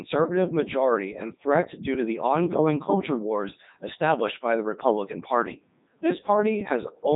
conservative majority and threats due to the ongoing culture wars established by the Republican Party. This party has